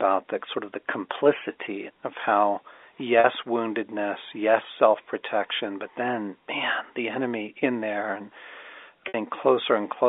about the sort of the complicity of how yes woundedness yes self-protection but then man the enemy in there and getting closer and